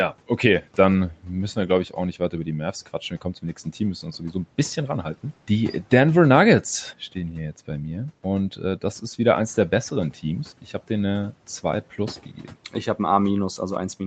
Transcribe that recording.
Ja, okay, dann müssen wir, glaube ich, auch nicht weiter über die Mavs quatschen. Wir kommen zum nächsten Team, müssen uns sowieso ein bisschen ranhalten. Die Denver Nuggets stehen hier jetzt bei mir und äh, das ist wieder eins der besseren Teams. Ich habe denen eine 2 plus gegeben. Ich habe ein A minus, also 1